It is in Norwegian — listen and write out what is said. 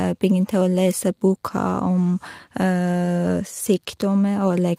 begynte å lese boka om sykdommer og